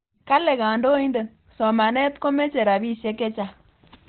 Kale kandoindet, somaneet komeche rabisiek chechang'